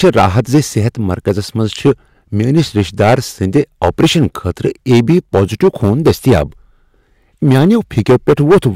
چھ راحت ز صحت مرکزس منٛز چھ میٲنس رشتہ دار سٕنٛد آپریشن خٲطرٕ اے۔ بی پازٹیو خون دٔستیاب۔ میانیو فیکیو پٮ۪ٹھ وۄتھ